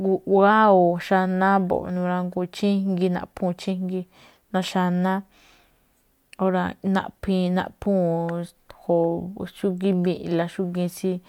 Guꞌwáá o xanáá mbo̱ꞌ, nuranguu̱n chíjngi naꞌphúu̱n chíjngi, ná xanáá. Óra̱ naꞌphuu̱n o xúgíin mbiꞌla, xúgíin tsí